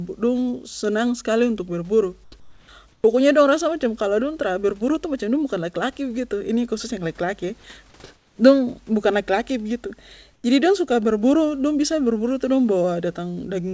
berbur dong senang skali untuk berburu pokoknya dong rasa macam kalo dong tra berburu tuh macam dong bukan laki laki begitu ini khusus yang laki laki dong bukan laki laki begitu jadi dong suka berburu dong biasa berburu tuh dong bawa datang daging